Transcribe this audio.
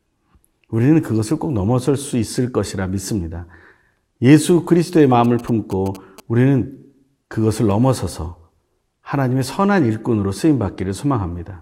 우리는 그것을 꼭 넘어설 수 있을 것이라 믿습니다. 예수 그리스도의 마음을 품고 우리는 그것을 넘어서서 하나님의 선한 일꾼으로 쓰임 받기를 소망합니다.